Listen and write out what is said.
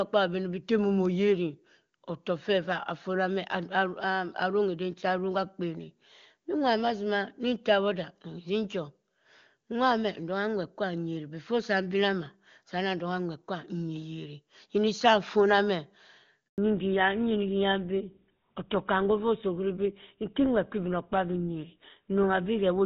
ibinokpabi obenibii teh monigha oyerr otok kwe ffa osana. meh morongha eden cha moruk akpen eh. Min wobha masi ma intabhoda. asinjom nwobha meh nsoha nwert kwa nyeri. before mbina mah saa nnan togha nwerr kwam nyeri. Yimi sah nfona meh, nyini hyan nyi yini hyan bii ofok ham hoya osii ohuri bii oki nwert kwi ibinokpabi nyeri nnongha bii khe